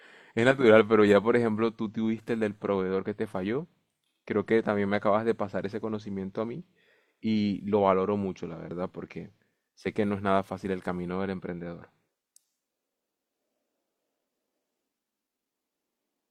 Es natural, pero ya por ejemplo tú tuviste el del proveedor que te falló. Creo que también me acabas de pasar ese conocimiento a mí y lo valoro mucho, la verdad, porque sé que no es nada fácil el camino del emprendedor.